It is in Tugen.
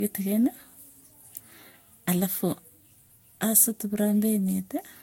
kitikini, alafu asutu prambeniti